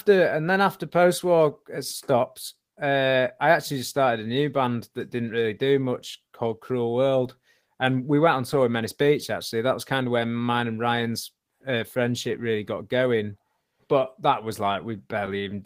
after and then after post war stops, uh, I actually just started a new band that didn't really do much called Cruel World, and we went on tour in Menace Beach. Actually, that was kind of where mine and Ryan's uh, friendship really got going. But that was like we barely even